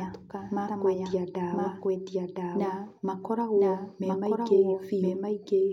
matuka ta maya ma kwendia ndawa, na makoragwo me maingĩ